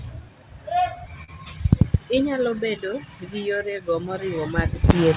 Inyalobedo gi yorego maoriwo mag thieth.